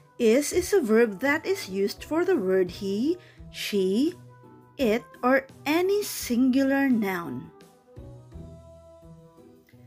Is is a verb that is used for the word he, she, it, or any singular noun.